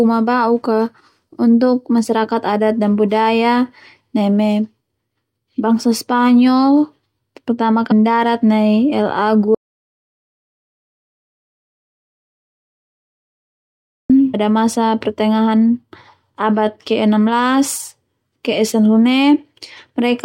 uma bauk a untuk masyarakat adat dan budaya neme bangsa Spanyol pertama mendarat nai Alguazira pada masa pertengahan abad ke enam belas ke esanhulu ne mereka